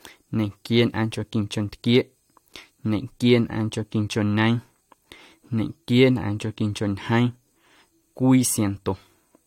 Ñequieenꞌaaⁿnchonquincho ntquieeꞌ, ñequieenꞌaaⁿnchonquincho ñeeⁿ, ñequieenꞌaaⁿnchonquincho ñjeeⁿ, cwii siaⁿnto.